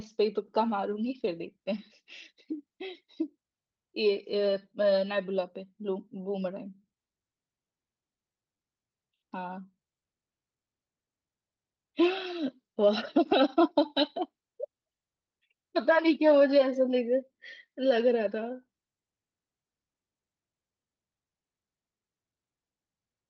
इस पे ही तुक्का मारूंगी फिर देखते हैं ये नेबुला पे बूमरैंग हाँ वाह। पता नहीं क्यों मुझे ऐसा लग लग रहा था